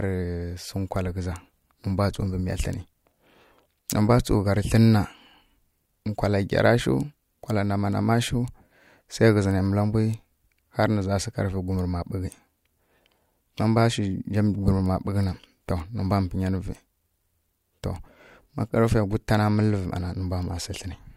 rǝn si nkwalǝ ghǝza nǝ mbwa tsu mbǝ miya tlǝni ma mbwa tsu gharǝ tlǝn na nkwalla ghyara shu kwalla nama nama shu sai ghǝzǝ na mǝla mbwi har nǝza sǝghǝrǝ karfe gwumrǝma ɓughi ma mbwa shi njamdi gwumrǝn ma ɓughǝ na to nǝ mbwa mpinyanǝvǝ to ma karfe gutana mǝllǝvǝ ma na nǝ mbwa ma si tlǝni